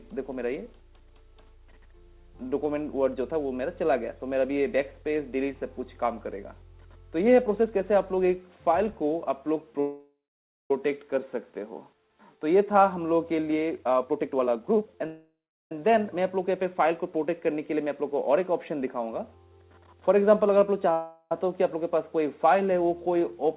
देखो मेरा ये डॉक्यूमेंट वर्ड जो था वो मेरा चला गया तो मेरा भी ये बैक स्पेस डिलीट सब कुछ काम करेगा तो ये है प्रोसेस कैसे आप लोग एक फाइल को आप लोग प्रोटेक्ट कर सकते हो तो ये था हम लोग के लिए प्रोटेक्ट वाला ग्रुप एंड देन मैं आप लोग के पे फाइल को प्रोटेक्ट करने के लिए मैं आप लोग को और एक ऑप्शन दिखाऊंगा फॉर एग्जाम्पल अगर आप लोग चाहते हो कि आप लोग के पास कोई फाइल है वो कोई